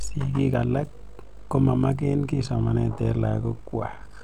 Sigik alak ko ma maken ki somanet ap lagok kwak.